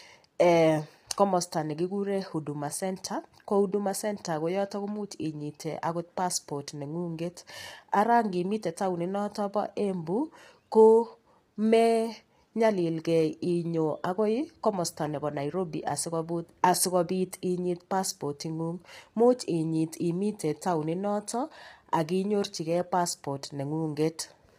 komosta nekikuree Huduma Center ko Huduma Center komuch inyite akot passport neng'unget ara ngimite taoni noto bo Embu komenyalilgei inyoo akoi komosta nebo Nairobi asikobit inyit passport inguk much inyit imite taoninoto akinyorchigei passport neng'unget